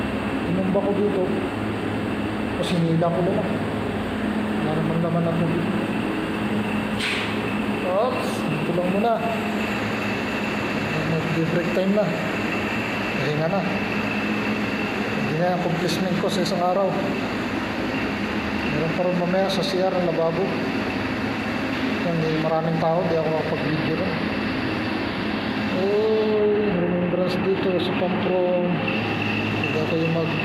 Tinumba ko dito. Kasi nila ko na lang. Naraman naman ako dito. Oops, dito lang muna. Nag-break time na. Nahinga na. Hindi na ang accomplishment ko sa isang araw. Meron pa rin mamaya sa CR ang lababo. Kung maraming tao, di ako makapag-video rin. Uy, remembrance dito sa Pampro. Huwag ako yung mag...